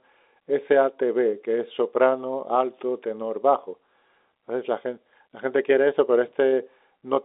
SATB, que es soprano, alto, tenor, bajo. Entonces la gente, la gente quiere esto, pero este no